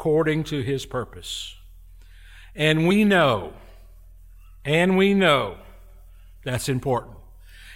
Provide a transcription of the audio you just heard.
according to his purpose. And we know, and we know, that's important.